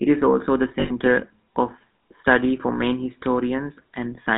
It is also the center of study for many historians and